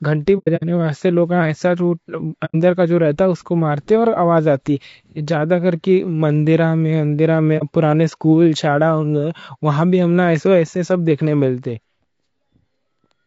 گھنٹی بجانے واسے لوگاں ایسا اندر کا جو رہتا، اس کوں مارتے اور آواز آتی۔ زیادہ کر کے مندرا میں، پرانے اسکول شاڑا، وہاں بھی ہمنا اس سے سب دیکھنے ملتے۔